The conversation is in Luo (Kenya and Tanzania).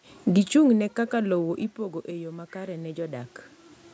Gichung’ ne kaka lowo ipogo e yo makare ne jodak.